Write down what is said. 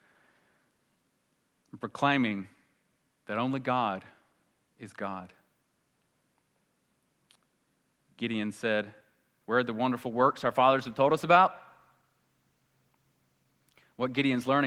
I'm proclaiming that only God is God. Gideon said, where are the wonderful works our fathers have told us about? What Gideon's learning